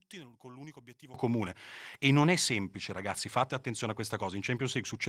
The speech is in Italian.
tutti con l'unico obiettivo comune. E non è semplice, ragazzi, fate attenzione a questa cosa, in Champions League succede